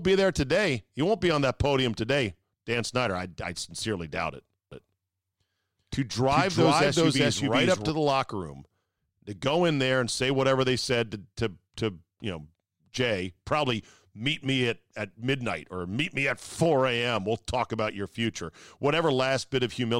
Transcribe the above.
be there today. He won't be on that podium today. Dan Snyder, I, I sincerely doubt it. To drive those SUVs right up to the locker room to go in there and say whatever they said to, to, to you know, Jay, probably meet me at, at midnight or meet me at 4 a.m. We'll talk about your future. Whatever last bit of